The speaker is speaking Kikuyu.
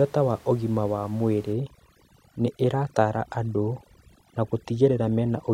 wa ugima wa mwiri ni irataara andũ na gutigirira mena